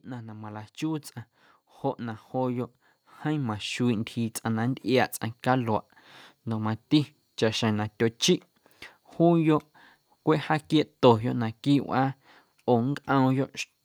ꞌnaⁿ na malachuu tsꞌaⁿ joꞌ na jooyoꞌ jeeⁿ maxuiiꞌ ntyjii tsꞌaⁿ na nntꞌiaaꞌ tsꞌaⁿ caluaꞌ ndoꞌ mati chaꞌxjeⁿ na tyochiꞌ juuyoꞌ cweꞌ jaaquieeꞌtoyoꞌ naquiiꞌ wꞌaa oo nncꞌoomyoꞌ